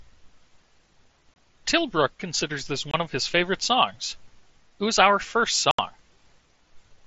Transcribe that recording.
Tilbrook considers this one of his favourite songs: It was our first song.